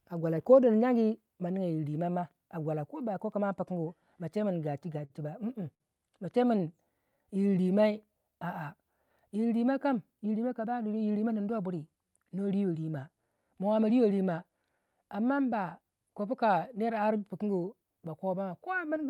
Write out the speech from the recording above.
a gwalla ko dono yagi ma niga yir rimama a kwalla ko ka ma ammin pikanku kapin ma chekin gachi ba mm mm ma cemin yir rimai a yirimai kam yir rimai ka bai nin duwai buri ma riwai rima amman ba kopu ka ner ar pukun ku ba koba ko a miringu